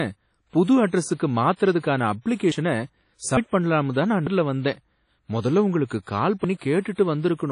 புது அட்ரஸுக்கு மாத்துறதுக்கான அப்ளிகேஷன சப்மிட் பண்ணலாம்னுதான் நான் நேர்ல வந்தேன், முதல்ல உங்களுக்கு கால் பண்ணி கேட்டுட்டு வந்திருக்கணும்,